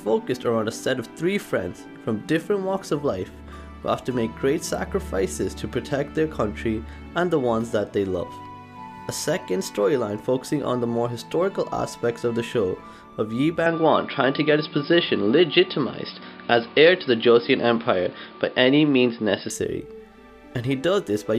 focused around a set of three friends from different walks of life who have to make great sacrifices to protect their country and the ones that they love. A second storyline focusing on the more historical aspects of the show of Yi Bang-won trying to get his position legitimized as heir to the Joseon Empire by any means necessary. And he does this by